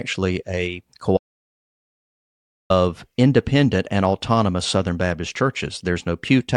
actually a cooperating of independent and autonomous Southern Baptist churches. There's no pew